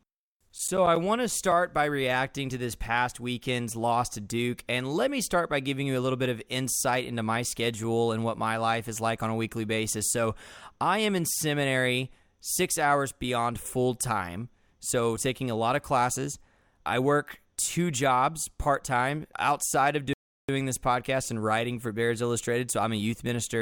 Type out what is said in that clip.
So, I want to start by reacting to this past weekend's loss to Duke. And let me start by giving you a little bit of insight into my schedule and what my life is like on a weekly basis. So, I am in seminary six hours beyond full time. So, taking a lot of classes. I work two jobs part time outside of doing this podcast and writing for Bears Illustrated. So I'm a youth minister